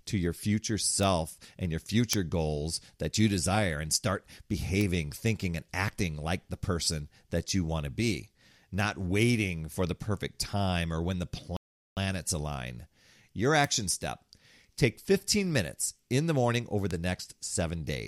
to your future self and your future goals that you desire and start behaving, thinking, and acting like the person that you want to be, not waiting for the perfect time or when the planets align. Your action step take 15 minutes in the morning over the next seven days